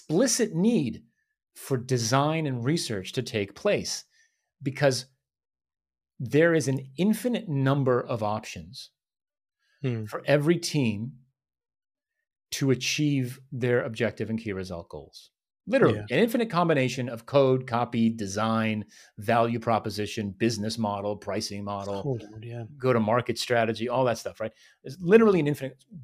explicit need for design and research to take place because there is an infinite number of options hmm. for every team to achieve their objective and key result goals. Literally, yeah. an infinite combination of code, copy, design, value proposition, business model, pricing model, yeah. go to market strategy, all that stuff, right? It's literally an infinite.